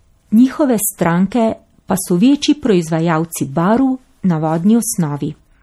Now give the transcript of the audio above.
Njihove stranke pa so večji proizvajalci barv na vodni osnovi.